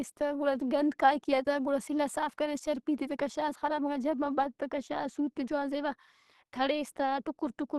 تہ گُڑا تو گند کائک ای آن تہ گُڑا سلاس صاف کریس چرپِیت ئے تہ کشاس خرابِنگا جب مبات ئے تہ کشاس سُوت ئے تہ جوان زیبا تڑیس تہ ٹُکر ٹکر